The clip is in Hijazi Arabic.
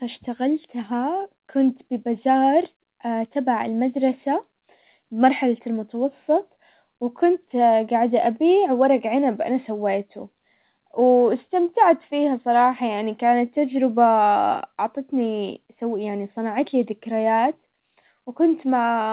اشتغلتها كنت ببزار تبع المدرسة مرحلة المتوسط، وكنت قاعدة ابيع ورق عنب انا سويته، واستمتعت فيها صراحة يعني كانت تجربة اعطتني يعني صنعت لي ذكريات، وكنت مع